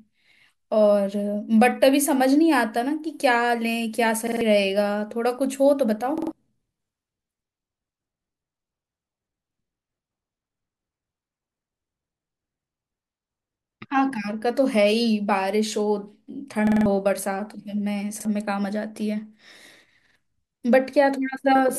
और बट अभी समझ नहीं आता ना कि क्या लें क्या सही रहेगा थोड़ा कुछ हो तो बताओ हाँ कार का तो है ही बारिश हो ठंड हो बरसात हो, इनमें सब में काम आ जाती है बट क्या थोड़ा सा